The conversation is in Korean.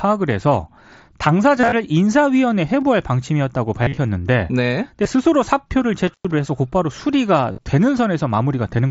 파악을 해서 당사자를 인사위원회 해부할 방침이었다고 밝혔는데 네. 근데 스스로 사표를 제출을 해서 곧바로 수리가 되는 선에서 마무리가 되는